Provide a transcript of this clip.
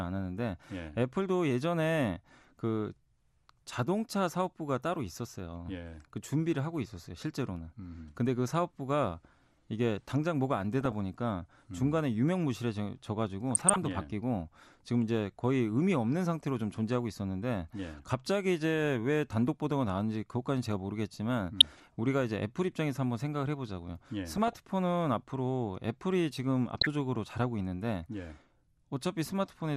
안 하는데 예. 애플도 예전에 그 자동차 사업부가 따로 있었어요. 예. 그 준비를 하고 있었어요, 실제로는. 음. 근데 그 사업부가 이게 당장 뭐가 안 되다 보니까 음. 중간에 유명무실해져 가지고 사람도 예. 바뀌고 지금 이제 거의 의미 없는 상태로 좀 존재하고 있었는데 예. 갑자기 이제 왜 단독 보도가 나왔는지 그것까지는 제가 모르겠지만 음. 우리가 이제 애플 입장에서 한번 생각을 해보자고요. 예. 스마트폰은 앞으로 애플이 지금 압도적으로 잘하고 있는데 예. 어차피 스마트폰에서